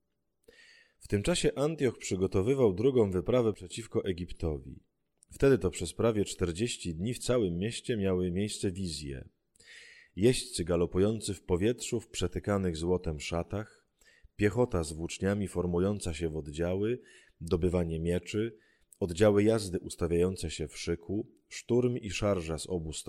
W tym czasie Antioch przygotowywał drugą wyprawę przeciwko Egiptowi. Wtedy to przez prawie 40 dni w całym mieście miały miejsce wizje. Jeźdźcy galopujący w powietrzu w przetykanych złotem szatach, piechota z włóczniami formująca się w oddziały, dobywanie mieczy – Oddziały jazdy ustawiające się w szyku, szturm i szarża z obu